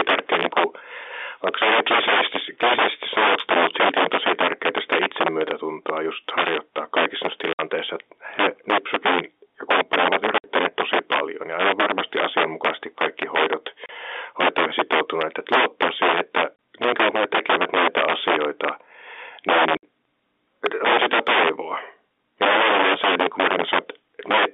tärkeä niin kuin vaikka se on hyvin kliseisesti, kliseisesti sanottu, mutta silti on tosi tärkeää sitä itsemyötätuntoa just harjoittaa kaikissa noissa tilanteissa. He Nipsukin ja kumppani ovat yrittäneet tosi paljon ja aivan varmasti asianmukaisesti kaikki hoidot hoitoihin sitoutuneet, että luottaa siihen, että niin kauan kuin ne tekevät näitä asioita, niin on sitä toivoa. Ja nimenomaan se, että niin kuin Marina sanoi, että miettiä,